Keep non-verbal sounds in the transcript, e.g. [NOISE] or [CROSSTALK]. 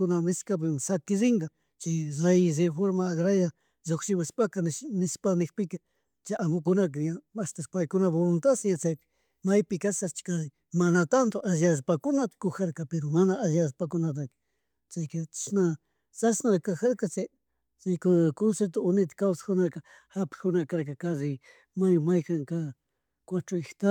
nishkapimi shakiringa chi rayes reforma agraria llushimushpaka nish, nishpa nikpika chay amukuna ya mashti paykunapuk volutad [HESITATION] maypi kashashi chi mana tanto alli allpakuna kujarka pero mana alli allpakunata chayka chishna chashna kajarka chaykunakuna cocienrto unita kawsarkunajarka japikkunaka kalli may mayjika cuatro